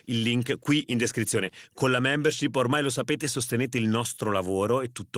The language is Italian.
il link qui in descrizione. Con la membership ormai lo sapete sostenete il nostro lavoro e tutto